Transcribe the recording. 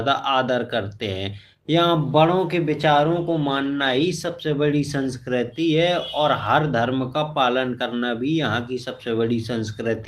आदर करते हैं। यहाँ बड़ों के विचारों को मानना ही सबसे बड़ी संस्कृति है। और हर धर्म का पालन करना भी यहाँ की सबसे बड़ी संस्कृति